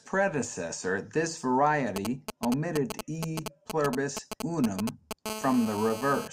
predecessor, this variety omitted E Pluribus Unum from the reverse.